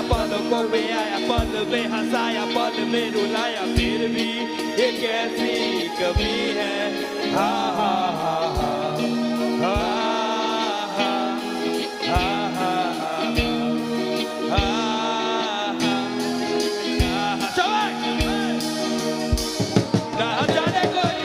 को बे आया पल में हंसाया पल में रुलाया फिर भी ये कैसी कमी है हा